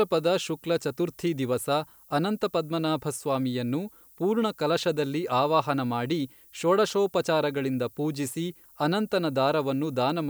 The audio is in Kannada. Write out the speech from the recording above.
ಶುಕ್ಲ ಚತುರ್ಥೀ ದಿವಸ ಅನಂತ ಪದ್ಮನಾಭಸ್ವಾಮಿಯನ್ನು ಪೂರ್ಣಕಲಶದಲ್ಲಿ ಆವಾಹನ ಮಾಡಿ ಷೋಡಶೋಪಚಾರಗಳಿಂದ ಪೂಜಿಸಿ ಅನಂತನ ದಾರವನ್ನು ದಾನ